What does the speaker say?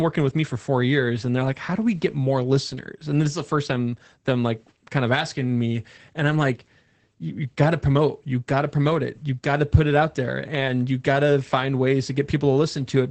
working with me for four years, and they're like, how do we get more listeners? And this is the first time them like kind of asking me, and I'm like, you, you got to promote, you got to promote it, you got to put it out there, and you got to find ways to get people to listen to it